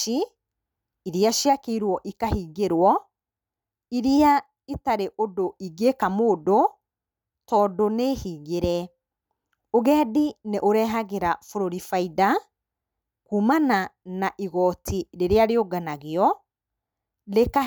ici iria ciakĩirwo ikahingĩrwo iria gũtarĩ ũndũ ingĩka mũndũ tondũ nĩhingĩre. Ũgendi nĩ ũrehagĩra bũrũri baida kumana na igoti rĩrĩa rĩũnganagio rĩkahe